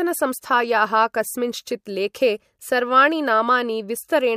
सनातनसंस्थायाः कस्मिँश्चित् लेखे सर्वाणि नामानि विस्तरेण